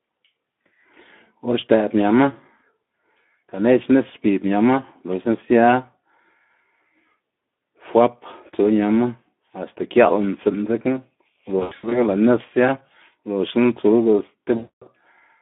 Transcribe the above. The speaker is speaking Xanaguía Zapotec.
Or xdë'b ñama gane'c̲h̲ nis xbib ñama loxna sia fab tsu ñama, axta gia'l mtsi'n dzekna uloxga dzekna lë' nis sia, uloxgana tsuga sti